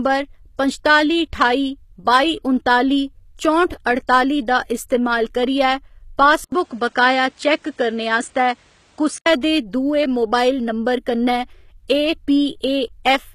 number पंचताली ठाई बाई उन्ताली चौंह्‌ठ अड़ताली दा इस्तेमाल करियै पासबुक बकाया चैक्क करने आस्तै कुसै दे दुए मोबाइल नंबर कन्नै एपीएऐफ्फऐफ्फओ